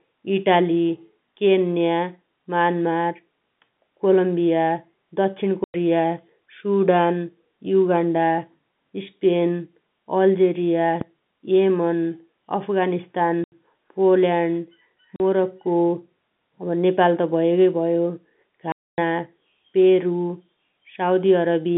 Italy Kenya Myanmar Colombia दक्षिण Korea Sudan Uganda Spain Algeria Yemen Afghanistan Poland Morocco Nepal त भयगै भयो घाना पेरु साउदी अरबिया